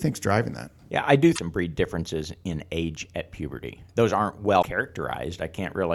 think is driving that? Yeah, I do some breed differences in age at puberty. Those aren't well characterized. I can't really